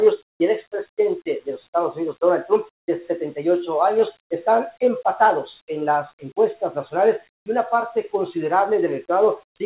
años, y el expresidente de los Estados Unidos, Donald Trump, de 78 años, están empatados en las encuestas nacionales y una parte considerable del electorado